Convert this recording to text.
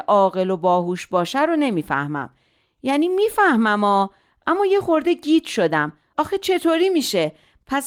عاقل و باهوش باشه رو نمیفهمم. یعنی میفهمم اما یه خورده گیت شدم. آخه چطوری میشه؟ پس